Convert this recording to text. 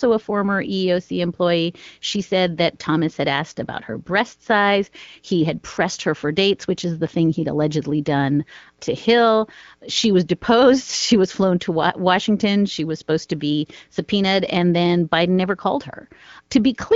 a former EEOC employee. She said that Thomas had asked about her breast size. He had pressed her for dates, which is the thing he'd allegedly done to Hill. She was deposed. She was flown to Washington. She was supposed to be subpoenaed, and then Biden never called her. To be clear,